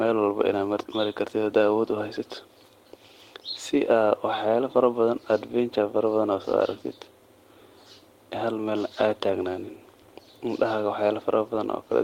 mel waxbo inadh marikartidh xadhadh awodh uxaysatidh, si aa waxyala farabdhan adventure fara badhan adh soaraktidhh, xal mel adh tagnanin, indaxadha wax yala fatabadhan oo